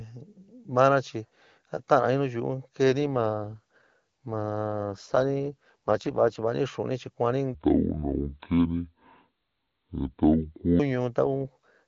maaro ehii kabra jë nayuu keeni ma, maa sodani sa´ani, chiváani xuuni, te kuaani in tau keeni, in tau kuni, in tau soni in catlu in keeni nama